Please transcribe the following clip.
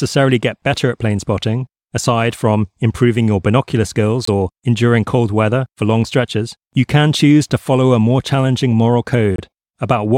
necessarily get better at plane spotting, aside from improving your binocular skills or enduring cold weather for long stretches, you can choose to follow a more challenging moral code about what